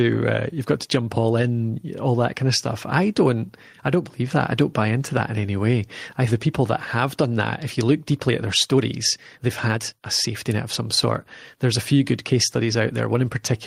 to uh, you've got to jump all in, all that kind of stuff. I don't I don't believe that. I don't buy into that in any way. I the people that have done that, if you look deeply at their stories, they've had a safety net of some sort. There's a few good case studies out there. One in particular